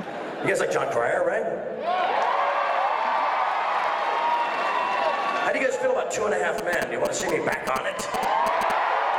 You guys like Jon Cryer, right? How do you guys feel about Two and a Half Men? Do you want to see me back on it? Yeah,